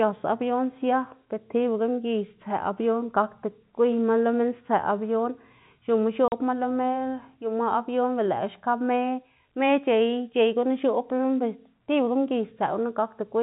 xias abión sia ber tibaga mgiy stsëꞌ abión gakda gwiyma lo minn stsëꞌ abión, xiuma x̱oꞌbma lo me yuma abion ber lëꞌkga xka me me c̲h̲ey c̲h̲ey gunu x̱oꞌb lo mbidz, tibaga mgiy stsëꞌ gunu gakda